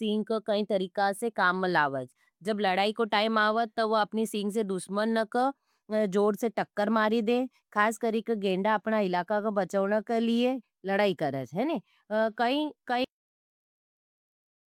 सींग का कई तरीका से काम में लावाज। जब लड़ाई को टाइम आवद, तो वो अपनी सींग से दुश्मन का जोर से टक्कर मारी दे। खास करी का गेंडा अपना इलाका का बचाउने के लिए लड़ाई करज। है नी, कई